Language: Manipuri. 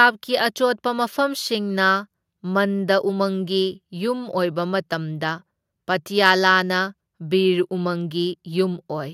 ꯑꯆꯣꯠꯄ ꯃꯐꯝꯁꯤꯡꯅ ꯃꯟꯗ ꯎꯃꯪꯒꯤ ꯌꯨꯝ ꯑꯣꯏꯕ ꯃꯇꯝꯗ ꯄꯇꯤꯌꯥꯂꯥꯅꯥ ꯕꯤꯔ ꯎꯃꯪꯒꯤ ꯌꯨꯝ ꯑꯣꯏ꯫